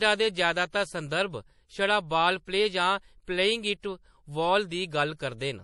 दे जैदातर शुरुआती संदर्भ छड़ा बाल प्ले जां प्लेइंग एट बॉल दी गल्ल करदे न।